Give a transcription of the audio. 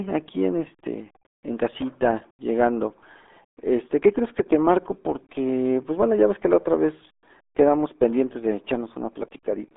aquí en este, en casita, llegando. Este, ¿qué crees que te marco? Porque, pues bueno, ya ves que la otra vez quedamos pendientes de echarnos una platicadita.